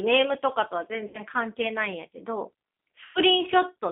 ネームとかとは全然関係ないんやけど、スリーンショット